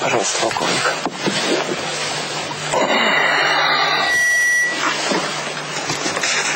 Пожалуйста, полковник.